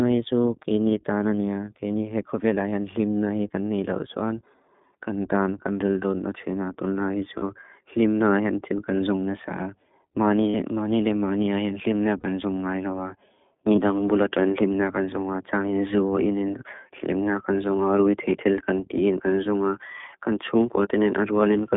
hizu k'ini tánaniya, k'ini heko vela hian limna hikani ilá u tsúan, kan tán, kan rildón na txina, tunla hizu limna hian tin kan zung na sá. Máni le máni á hian limna kan zung nga ilá wá. Midáng bula tran limna kan zung wá, tsá yin zú inin limna kan zung wá, ruit hétel kan tíin kan zung wá. Kan zung wá tínin arwá limna